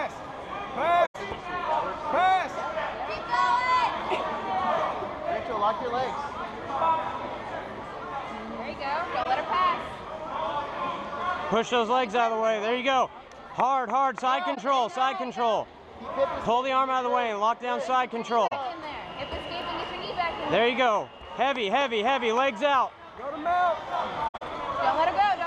Pass! Pass! Keep going! Rachel, lock your legs. There you go. Don't let her pass. Push those legs out of the way. There you go. Hard, hard. Side control, side control. Pull the arm out of the way and lock down side control. There you go. Heavy, heavy, heavy. Legs out. Go to Don't let her go.